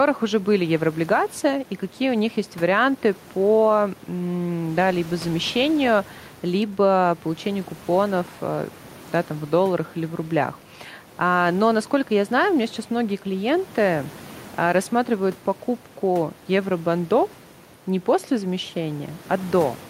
которых уже были еврооблигации, и какие у них есть варианты по да, либо замещению, либо получению купонов э, да, там, в долларах или в рублях. А, но, насколько я знаю, у меня сейчас многие клиенты а, рассматривают покупку евробандов не после замещения, а до.